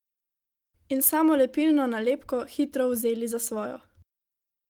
In samolepilno nalepko hitro vzeli za svojo.